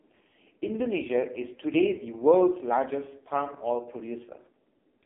Indonesia is today the world's largest palm oil producer